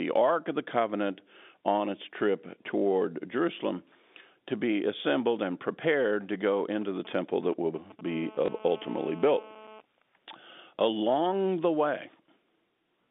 the Ark of the Covenant on its trip toward Jerusalem to be assembled and prepared to go into the temple that will be ultimately built. Along the way,